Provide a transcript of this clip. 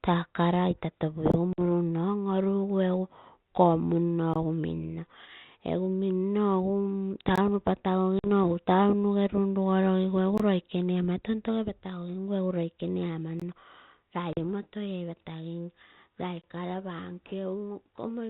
taa kara itotopugu muru nno on orugu egu komuno egu minno, egu mino egu town patagogimo egu town nuge nun nungorogigu egu loikene ama ton toge patagogigupigu egu tontoge amano lai omoto ee patagim lai can panke un nkona